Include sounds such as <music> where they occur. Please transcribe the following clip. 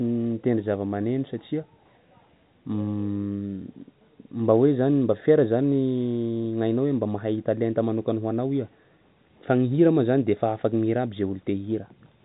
<hesitation> mitendry zavamaneno satsia <hesitation> mba hoe zany mba fiera zany ny gn'ainao hoe mba mahay talenta manokana ho anao iha fa ny hira moa zany de fa afaky mihira aby zay olo te hihira.